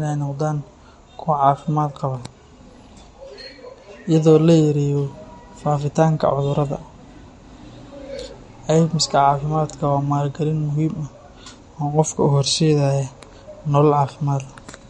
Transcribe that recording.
ay noqdaan kuwo caafimaad qaba, iyadoo la yareeyo faafitaanka cudurrada. Ceymiska caafimaadka waa maalgelin muhiim ah oo qofka u horseedaysa nolol caafimaad